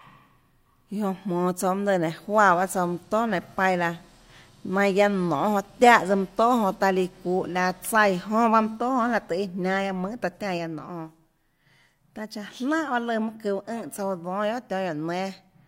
iã jonã jmonå tsouã mønâ lùã nénå juáã bahâ tsouã mønã tóà nainhå paila nainhå guiaå nonê jonã tiáhã tsøã mønã tóà jonã jonã taã líã çuuhå laå tsaíã jonã mønâ tóà jonã lahê tøhê iã jniánâ guiaâ mønhàtaã tiánã guiaå nonê jonã taã chánhã jlánhà bahâ lùã mønâ çuhå ùnhã tsouã dónâ tionhâguióå nénâ